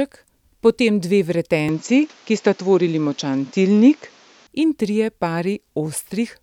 potem dve vretenci, ki sta tvorili močan tilnik, in trije pari ostrih